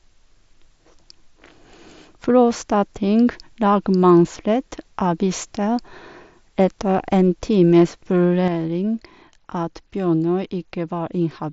Frostating lagmannsrett avviste etter en times vurdering at Bjørnøy ikke var